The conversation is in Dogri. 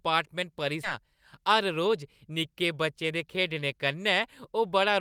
अपार्टमैंट परिसर आं, हर रोज निक्के बच्चें दे खेढने कन्नै ओह् बड़ा